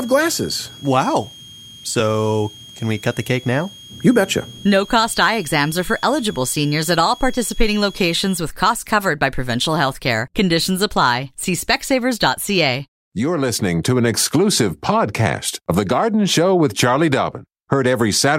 of glasses. Wow. So, can we cut the cake now? You betcha. No cost eye exams are for eligible seniors at all participating locations with costs covered by provincial health care. Conditions apply. See specsavers.ca. You're listening to an exclusive podcast of The Garden Show with Charlie Dobbin. Heard every Saturday